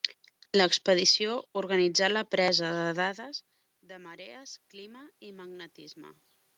L'expedició organitzà la presa de dades de marees, clima i magnetisme.